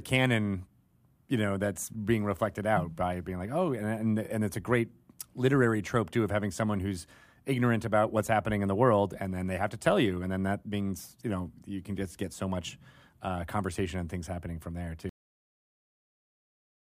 canon, you know, that's being reflected out mm-hmm. by being like, oh, and, and and it's a great literary trope too of having someone who's ignorant about what's happening in the world, and then they have to tell you, and then that means you know you can just get so much uh, conversation and things happening from there too.